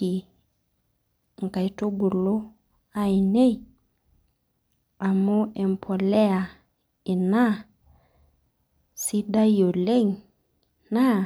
inkaitubulu ainei, amu empolea ina sidai oleng', naa